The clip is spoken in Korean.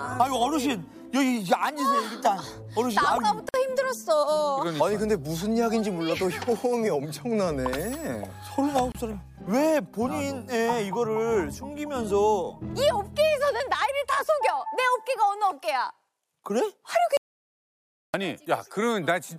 아유 어르신. 여기 앉으세요 일단 어르신 나 아까부터 힘들었어 그러니까. 아니 근데 무슨 약인지 몰라도 효험이 엄청나네 서른아홉 살이 왜 본인의 이거를 숨기면서 이 업계에서는 나이를 다 속여. 내 업계가 어느 업계야? 그래? 화력이잖아. 아니, 야, 그러면 나 진짜